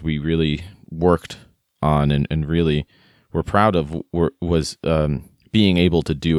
we really worked on and, and really were proud of were, was um, being able to do